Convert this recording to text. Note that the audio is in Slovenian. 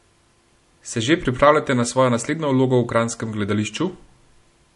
Se že pripravljate na svojo naslednjo vlogo v kranjskem gledališču?